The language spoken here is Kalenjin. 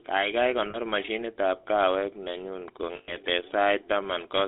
Kaikai konor mashinitab kahawek nenyu kongetee sait taman